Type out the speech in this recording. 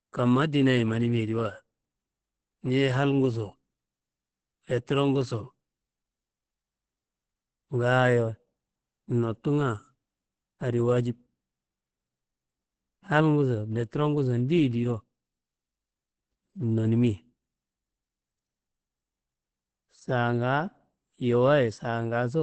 kamma dinaye manimiyediwa niye halguso, leturomguso, ngaayo nottunga adi waajib. Halguso, leturomguso, deyediwo nonimi? Saangaa yawaye saangaaso.